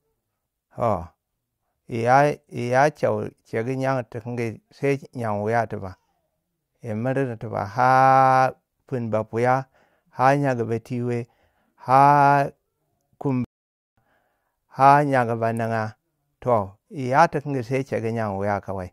toh iyai iya sheku nyan tikangi sai nyan wuya tibbak yi murgu tiba har pinu ba fuya har nyaga ba twiwe, har kum har nyamragu ba niga. toh iya tikangi sai chegu nyan wuyau kawai.